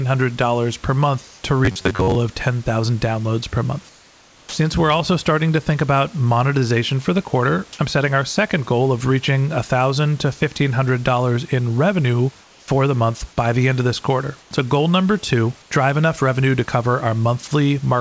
hundred dollars per month to reach the goal of ten thousand downloads per month. Since we're also starting to think about monetization for the quarter, I'm setting our second goal of reaching $1,000 to $1,500 in revenue for the month by the end of this quarter. So, goal number two drive enough revenue to cover our monthly